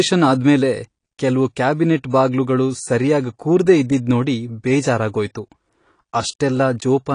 ಆದ್ಮೇಲೆ ಕೆಲ್ವು ಕ್ಯಾಬಿನೆಟ್ ಬಾಗ್ಲುಗಳು ಸರ್ಯಾಗ್ ಕೂರ್ದೇ ಇದ್ದಿದ್ನೋಡಿ ಬೇಜಾರಾಗೋಯ್ತು, ಅಷ್ಟೆಲ್ಲ